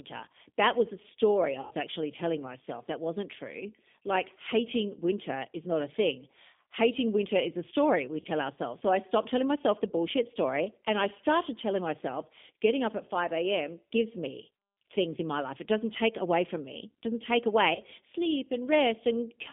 winter. That was a story I actually telling myself. That wasn't true. Like, hating winter is not a thing. Hating winter is a story we tell ourselves. So I stopped telling myself the bullshit story and I started telling myself getting up at 5 a.m. gives me things in my life. It doesn't take away from me. It doesn't take away sleep and rest and